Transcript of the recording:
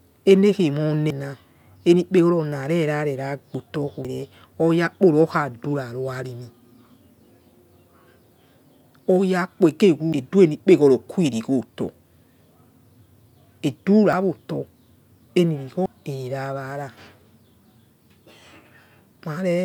enekhemo nemawerena enikpegorona averago tokhurere oyakpo rokhaduraruorimi oyakpo eghewo eduenikpegoro kuiri gho oto edu ra kuorawoto enirigo ere rawara mare